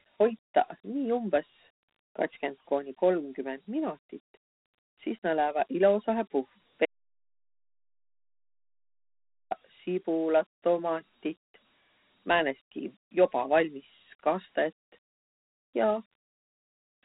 hoitaq nii umbõs katskend kooniq kolmkümend minotit. Sis nä lääväq ilosahe puh- pandaq sibulat, tomatit, määnestki joba valmis kastõt. Ja